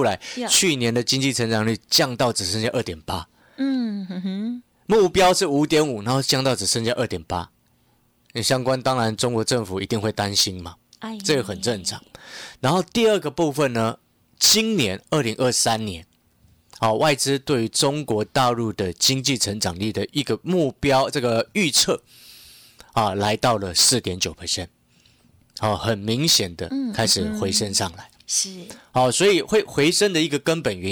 来，去年的经济成长率降到只剩下二点八，嗯哼，哼，目标是五点五，然后降到只剩下二点八，相关当然中国政府一定会担心嘛，这个很正常。然后第二个部分呢，今年二零二三年，啊，外资对于中国大陆的经济成长力的一个目标这个预测，啊，来到了四点九 percent，好，很明显的开始回升上来。是，哦，所以会回升的一个根本原